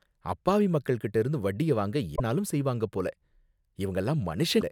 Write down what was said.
அப்பாவி மக்கள்கிட்ட இருந்து வட்டிய வாங்க வேணும்னாலும் செய்வாங்க போல, இவங்கலாம் மனுஷங்களே இல்ல!